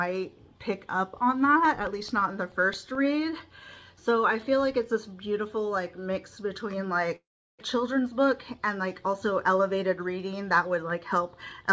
might pick up on that, at least not in the first read. So I feel like it's this beautiful like mix between like children's book and like also elevated reading that would like help